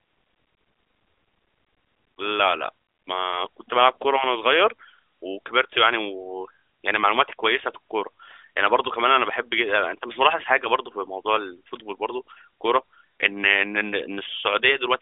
لا لا ما كنت بلعب كورة وانا صغير وكبرت يعني و... يعني معلوماتي كويسة في الكورة يعني برضو كمان انا بحب جد... انت مش ملاحظ حاجة برضو في موضوع الفوتبول برضو كورة ان ان ان إن السعودية دلوقتي